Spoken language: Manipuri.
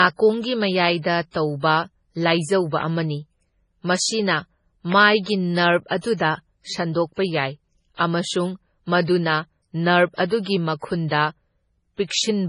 ꯅꯥꯀꯣꯡꯒꯤ ꯃꯌꯥꯢꯗ ꯇꯧꯕ ꯂꯥꯢꯖꯧꯕ ꯑꯃꯅꯤ, ꯃꯁꯤꯅ ꯃꯥꯢꯒꯤ ꯅꯔꯚ ꯑꯗꯨꯗ ꯁꯟꯗꯣꯛꯄ ꯌꯥꯏ ꯑꯃꯁꯨꯡ ꯃꯗꯨꯅ ꯅꯔꯚ ꯑꯗꯨꯒꯤ ꯃꯈꯨꯟꯗ ꯄꯤꯛꯁꯤꯟꯕ